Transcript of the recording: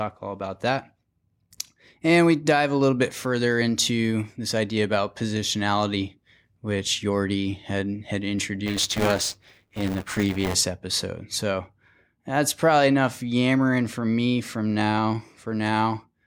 talk all about that. And we dive a little bit further into this idea about positionality, which Jordi had had introduced to us in the previous episode. So that's probably enough yammering from me from now for now.